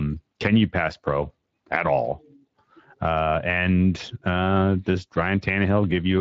can you pass pro at all? Uh, and uh, does Ryan Tannehill give you